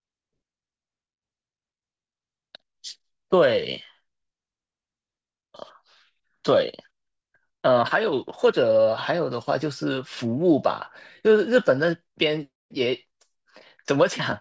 对对，呃，还有或者还有的话就是服务吧，就是日本那边也怎么讲，